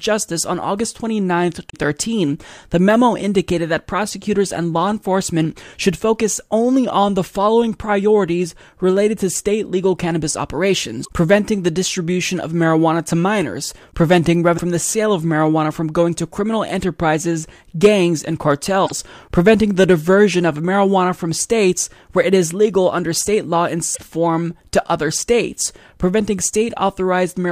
Justice on August 29, 2013. The memo indicated that prosecutors and law enforcement should focus only on the following priorities related to state legal cannabis operations preventing the distribution of marijuana to minors, preventing revenue from the sale of marijuana from going to criminal enterprises, gangs, and cartels, preventing the diversion of marijuana from states where it is legal under state law in some form to other states, preventing state authorized